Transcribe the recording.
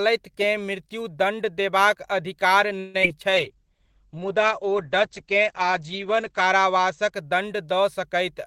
अदालतिकेँ मृत्यु दण्ड देबाक अधिकार नहि छै, मुदा ओ डचकेँ आजीवन कारावासक दण्ड दऽ सकैत